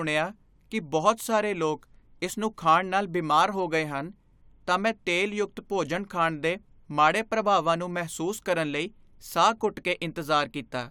ਸੁਣਿਆ ਕਿ ਬਹੁਤ ਸਾਰੇ ਲੋਕ ਇਸ ਨੂੰ ਖਾਣ ਨਾਲ ਬਿਮਾਰ ਹੋ ਗਏ ਹਨ, ਤਾਂ ਮੈਂ ਤੇਲ ਯੁਕਤ ਭੋਜਨ ਖਾਣ ਦੇ ਮਾੜੇ ਪ੍ਰਭਾਵਾਂ ਨੂੰ ਮਹਿਸੂਸ ਕਰਨ ਲਈ ਸਾਹ ਘੁੱਟ ਕੇ ਇੰਤਜ਼ਾਰ ਕੀਤਾ।